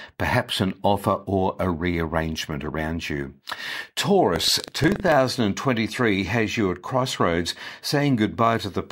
perhaps an offer or a rearrangement around you. Taurus, 2023 has you at crossroads, saying goodbye to the